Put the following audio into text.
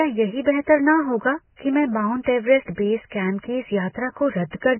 यही बेहतर न होगा कि मैं माउंट एवरेस्ट बेस कैम्प की इस यात्रा को रद्द कर